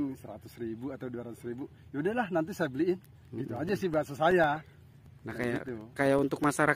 seratus ribu atau dua ratus ribu. Yaudahlah nanti saya beliin. Mm -hmm. Gitu aja sih bahasa saya. Nah kayak kayak gitu. kayak untuk masyarakat